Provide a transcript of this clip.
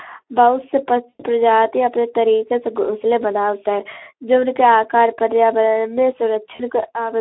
बहुत से पक्षी प्रजाति अपने तरीके से घोंसले बनावत है। जो उनके आकार पर्यावरण में सुरखान में